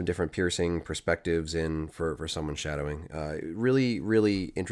different piercing perspectives in for for someone shadowing. Uh, really really